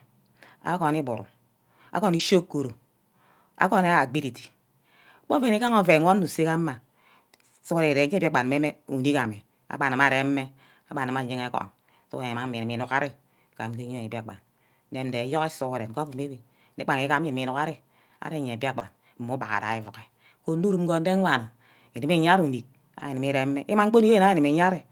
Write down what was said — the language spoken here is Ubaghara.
Agoni iburu, agon ishorkoro, agone gbigidi gba oven mme oven onor usay ke amah sughuren ure gba aje mme enick ameh, agbana mme arem-mme agaga aye egod sughuren imang mme ugubu inuck ari gage eyea mbiakpan yene indegi iyorghu sughuren ovum ewe ikpagamme igam inuck ari ari eyea mbiakpan, mme ugaghara ke ovuro, anor rum ke ene-wan ugume iyea ari unik ari gumme eremme, imang gba onick eyea ari